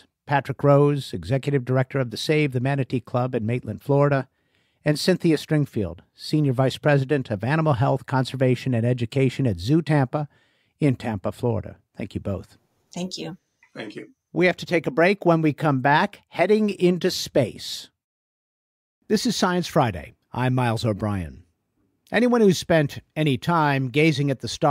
Patrick Rose, Executive Director of the Save the Manatee Club in Maitland, Florida, and Cynthia Stringfield, Senior Vice President of Animal Health, Conservation, and Education at Zoo Tampa in Tampa, Florida. Thank you both. Thank you. Thank you. We have to take a break when we come back, heading into space. This is Science Friday. I'm Miles O'Brien. Anyone who's spent any time gazing at the